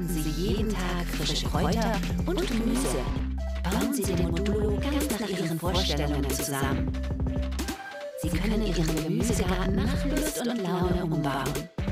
Sie jeden Tag frische Kräuter und Gemüse. Bauen Sie den Modulo ganz nach Ihren Vorstellungen zusammen können Ihren Gemüsegarten nach Lust und Laune umbauen.